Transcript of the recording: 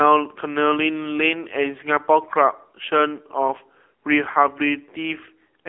Canning Lane and Singapore Corporation of